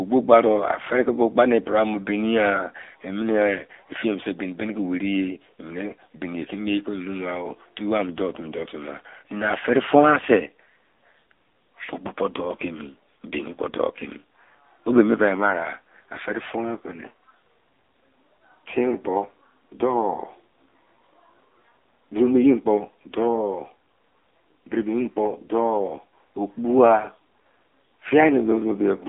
Afẹrẹ kọ bọ gba nẹ bra mọ baniyan emẹnẹ efẹyẹ mẹ se bani bani kẹ wẹrẹ yẹ ẹmẹnẹ bani keme ye kpo emu numughan tu a mu dọ timi do timi ma ena fẹrẹ fon wasẹ opu potọ kẹ mi bani kpo doụ kẹ mi ọ bẹ bi ama reai efẹrẹ wan mẹnẹ tẹn kpo doụ emi ye kpo doụ bri bani kpọ dou okpo ai fiai ke bri